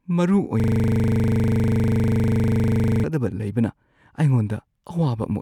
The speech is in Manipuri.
ꯃꯔꯨꯑꯣꯏꯅ ꯌꯦꯟꯊꯣꯛꯀꯗꯕ ꯂꯩꯕꯅ ꯑꯩꯉꯣꯟꯗ ꯑꯋꯥꯕ ꯑꯃ